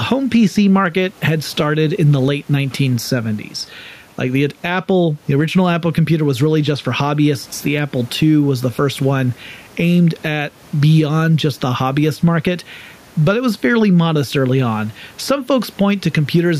home PC market had started in the late 1970s. Like the Apple, the original Apple computer was really just for hobbyists. The Apple II was the first one aimed at beyond just the hobbyist market, but it was fairly modest early on. Some folks point to computers